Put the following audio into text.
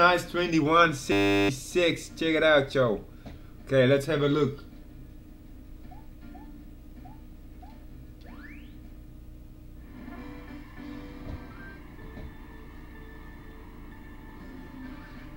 nice 2166. Check it out, yo. Okay, let's have a look.